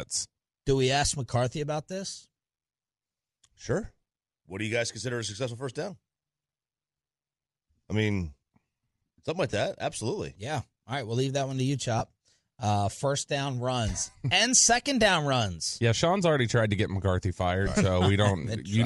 Do we ask McCarthy about this? Sure. What do you guys consider a successful first down? I mean, something like that. Absolutely. Yeah. All right. We'll leave that one to you, Chop. Uh, first down runs and second down runs. Yeah, Shan's already tried to get McCarthy fired, so we don't. you